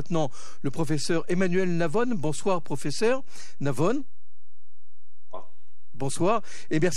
maintenant le professeur Emmanuel Navon. Bonsoir, professeur Navon. Bonsoir et merci